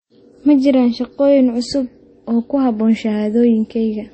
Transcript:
ma jiraan shaqooyin cusub oo ku habboon shahaadooyinkayga